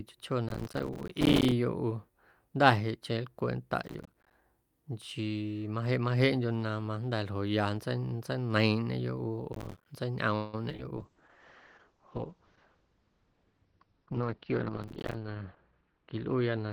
na chjoo chjoo na nntseiwꞌiiyoꞌ ꞌu jnda̱jeꞌcheⁿ nlcweꞌndaꞌyoꞌ nchii majeꞌ majeꞌndyo̱ na majnda̱ ljoya nntsei nntseineiiⁿꞌñeyoꞌ ꞌu oo nntseiñꞌoomꞌñeyoꞌ ꞌu joꞌ nueeⁿ quiooꞌ na mantꞌia na quilꞌuuya na